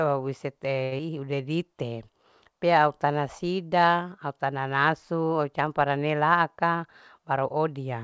hise udedite pea lakun au tana sida au tana nasu campura mehe laaka baru au odia,